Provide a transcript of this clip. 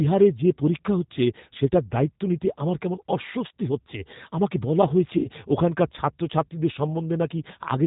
বিহারে যে পরীক্ষা হচ্ছে সেটার দায়িত্ব নিতে আমার কেমন অস্বস্তি হচ্ছে। আমাকে বলা হয়েছে ওখানকার ছাত্রছাত্রীদের সম্বন্ধে নাকি আগে